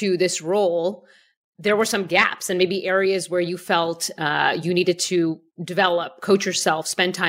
this role, there were some gaps and maybe areas where you felt uh, you needed to develop, coach yourself, spend time